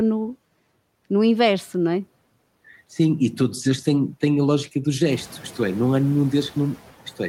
no, no inverso, não é? Sim, e todos eles têm, têm a lógica do gesto, isto é, não há nenhum deles que não. Isto